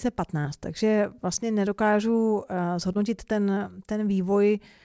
2015, takže vlastně nedokážu eh, zhodnotit ten, ten vývoj